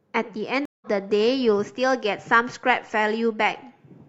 at the end the day you'll still get some scrap value back